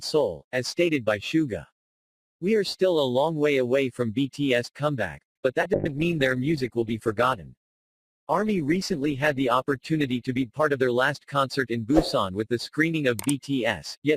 Seoul, as stated by Suga. We are still a long way away from BTS comeback, but that doesn't mean their music will be forgotten. ARMY recently had the opportunity to be part of their last concert in Busan with the screening of BTS, yet